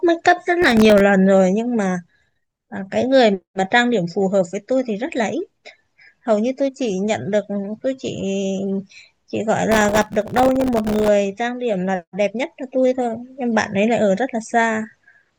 make up rất là nhiều lần rồi nhưng mà à, cái người mà trang điểm phù hợp với tôi thì rất là ít. hầu như tôi chỉ nhận được tôi chỉ chỉ gọi là gặp được đâu như một người trang điểm là đẹp nhất cho tôi thôi nhưng bạn ấy lại ở rất là xa